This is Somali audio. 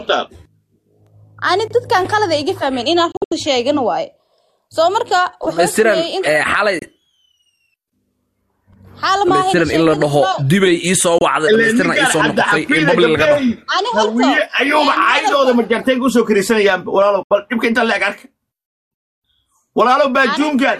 ani dadkan kalada iga fahmayn inaan runta sheegan waaye soo marka waxaa eh, xalay dhammaystiran in la dhaho dibay ii soo wacday dhammaystirna ii noqotay in bobli laga dhaho ayuuba caydooda marjartay usoo karisanayaan walaalo bal dhibka inta leeg arka walaalo baajuunkan